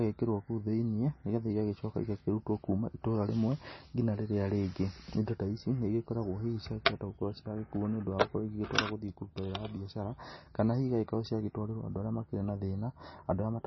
Igagĩkĩrwo kũu thĩinĩ nĩ getha igagĩcoka ikarutwo kuma itũra rĩmwe ngina rĩrĩa rĩngĩ. Indo ta ici nĩ igĩkora hihi ciakĩhota gũkorwo ciragĩkuo nĩ ũndũ wa gũkorwo hihi ciagĩthiĩ kũruta wĩra wa mbiacara kana hihi agĩkorwo ciagĩtwarĩrwo andũ hihi makĩrĩ na thĩna, andũ arĩa